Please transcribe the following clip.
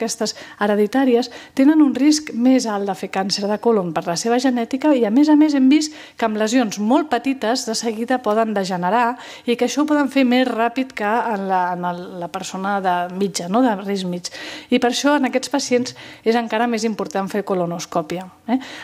aquestes hereditàries, tenen un risc més alt de fer càncer de colon per la seva genètica i a més a més hem vist que amb lesions molt petites de seguida poden degenerar i que això ho poden fer més ràpid que en la, en la persona de mitja, no? de risc mig. I per això en aquests pacients és encara més important fer colonoscòpia. Eh?